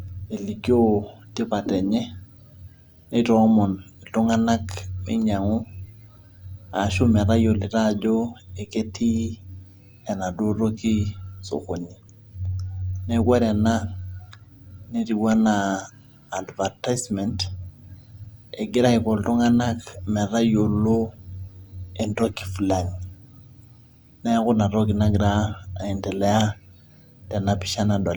elikio tipat enye nitoomon ltunganak meinyangu ashu metayiolito ajo ketii enaduo toki osokoni netiu ana advisement egira ako ltunganak metayiolo neaku inatoki nagira aendelea tenapisha.